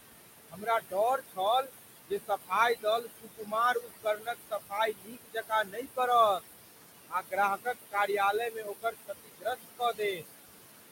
हमरा डर छल जे सफाई दल सुकुमार उपकरणक सफाई नीक जकाँ नहि करत आ ग्राहकक कार्यालयमे ओकरा क्षतिग्रस्त कऽ देत।